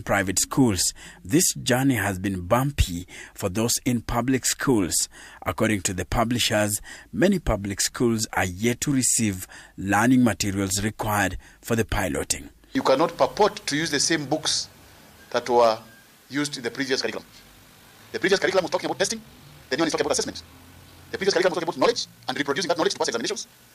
private schools, this journey has been bumpy for those in public schools. According to the publishers, many public schools are yet to receive learning materials required for the piloting. You cannot purport to use the same books that were used in the previous curriculum. The previous curriculum was talking about testing, the new one is talking about assessment. The previous curriculum was talking about knowledge and reproducing that knowledge to pass examinations.